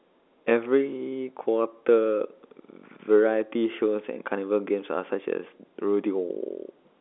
every quarter variety shows and carnival games are such as rodeo